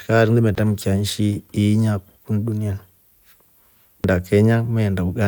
ngimetrambukia nshi iinya kunu duniani ngimeenda kenya. ngimeenda uganda,